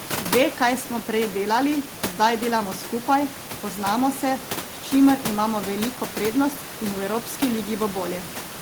Ve, kaj smo prej delali, zdaj delamo skupaj, poznamo se, s čimer imamo veliko prednost in v evropski ligi bo bolje.